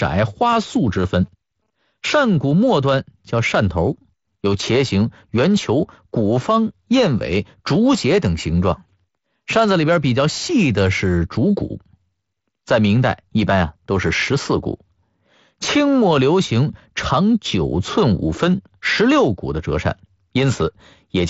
窄、花素之分。扇骨末端叫扇头，有茄形、圆球、骨方、燕尾、竹节等形状。扇子里边比较细的是竹骨。在明代，一般啊都是十四股；清末流行长九寸五分、十六股的折扇，因此也